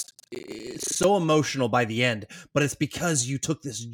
so emotional by the end, but it's because you took this